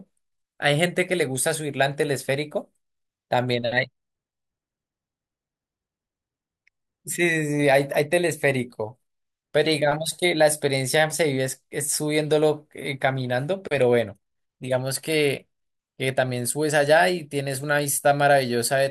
hay gente que le gusta subirla en telesférico, también hay, sí, sí, sí, hay, hay telesférico. Pero digamos que la experiencia se vive es, es subiéndolo eh, caminando, pero bueno, digamos que, que también subes allá y tienes una vista maravillosa de